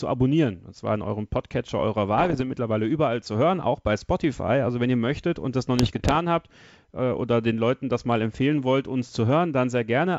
zu abonnieren. Und zwar in eurem Podcatcher eurer Wahl. Wir sind mittlerweile überall zu hören, auch bei Spotify. Also wenn ihr möchtet und das noch nicht getan habt, äh, oder den Leuten das mal empfehlen wollt, uns zu hören, dann sehr gerne.